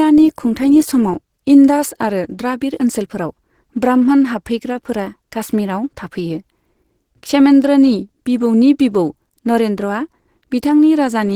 खुंथाइनि समाव इन्डास आरो द्राबिड़ ओनसोलफोराव ब्राह्मण हाबफैग्राफोरा काश्मीराव थाफैयो, क्षेमेन्द्रनि बिबौनि बिबौ नरेन्द्रआ बिथांनि राजानि